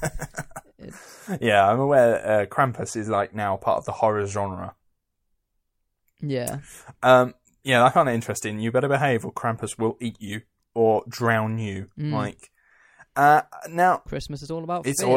yeah, I'm aware. That, uh, Krampus is like now part of the horror genre. Yeah. Um, yeah, I found it interesting. You better behave, or Krampus will eat you or drown you. Mm. Like, uh, now Christmas is all about. It's fear. all